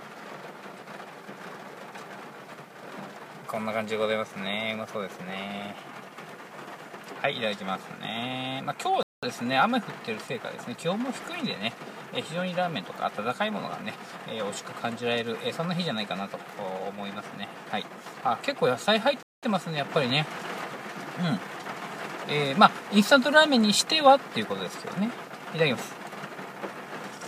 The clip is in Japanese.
こんな感じでございますねうまそうですねはいいただきますね、まあ、今日はですね雨降ってるせいかですね気温も低いんでね非常にラーメンとか温かいものがね、えー、美味しく感じられる、えー、そんな日じゃないかなと思いますねはいあ結構野菜入ってますねやっぱりねうんえー、まあインスタントラーメンにしてはっていうことですけどねいただきます